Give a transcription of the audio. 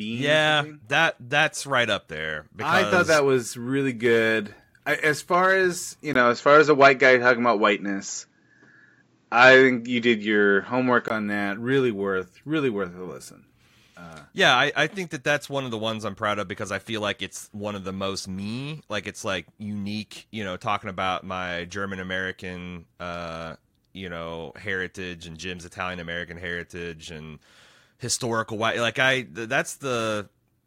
being. Yeah, that that's right up there. Because... I thought that was really good. I, as far as you know, as far as a white guy talking about whiteness, I think you did your homework on that. Really worth, really worth a listen. Uh, yeah, I, I think that that's one of the ones I'm proud of because I feel like it's one of the most me. Like it's like unique, you know, talking about my German American, uh, you know, heritage and Jim's Italian American heritage and historical. Like I, that's the